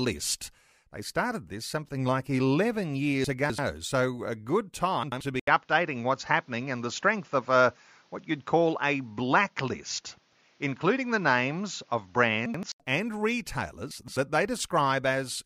list. They started this something like 11 years ago, so a good time to be updating what's happening and the strength of a, what you'd call a blacklist, including the names of brands and retailers that they describe as